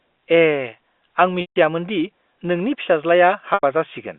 ए! आं मिथियामोन दि नोंनि फिसाज्लाया हाबा जासिगोन!